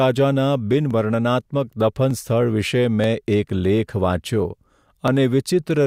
રાજાના બિન વર્ણનાત્મક દફન સ્થળ વિશે મેં એક લેખ વાંચ્યો અને વિચિત્ર